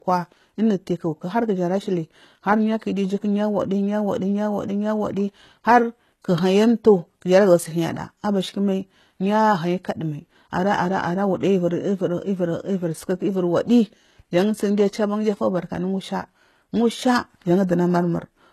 akwa unutiku harkuja arashili yukuduju yawadi yawadi har hayir mbe kuja arasahuyada abashikuma ya hayi kadumal arawudayu ivir tuda ivory wadi jansugiyu chuban iju fobarka anu musha musha jangu dunamama